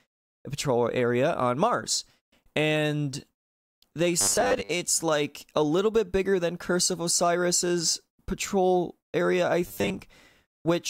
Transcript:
a patrol area on mars and they said it's like a little bit bigger than curse of osiris's patrol area i think which